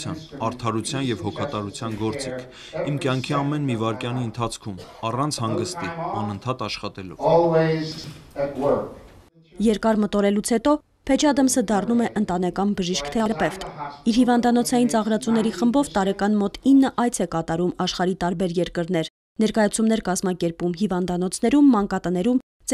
արդարության և հոգատարության գործիք, իմ կյանքի ամեն մի վայրկյանի ընթացքում, առանց հանգստի, անընդհատ աշխատելով։ Երկար մտորելուց հետո Փեջադամսը դառնում է ընտանեկան բժիշկ-թերապևտ։ Իր հիվանդանոցային ծաղրածուների խմբով տարեկան մոտ 9 այց է կատարում աշխարհի տարբեր երկրներ, ներկայացումներ կազմակերպում հիվանդանոցներում, մանկատներում,